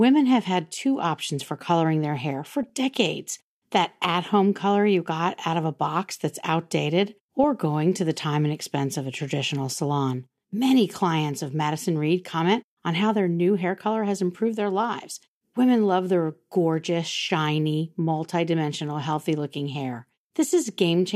Women have had two options for coloring their hair for decades that at home color you got out of a box that's outdated, or going to the time and expense of a traditional salon. Many clients of Madison Reed comment on how their new hair color has improved their lives Women love their gorgeous, shiny, multidimensional, healthy looking hair. This is game